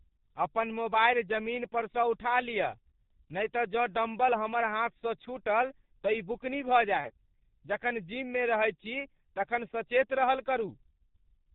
अपन मोबाइल जमीन परसँ उठा लियऽ, नहि तँ जँ डम्बल हमर हाथसँ छूटल तँ ई बुकनी भऽ जायत, जखन जिममे रहैत छी तखन सचेत रहल करू।